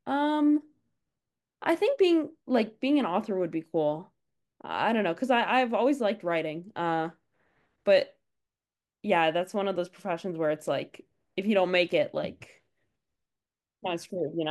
Um, I think being like being an author would be cool. I I don't know, because I I've always liked writing. Uh, but yeah, that's one of those professions where it's like if you don't make it, like kind of screwed, you